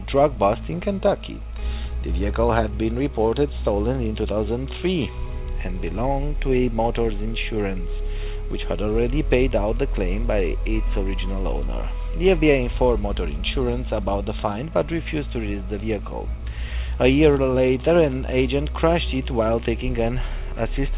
drug bust in Kentucky. The vehicle had been reported stolen in 2003 and belonged to a Motors Insurance, which had already paid out the claim by its original owner. The FBI informed motor insurance about the find but refused to release the vehicle. A year later, an agent crashed it while taking an assistant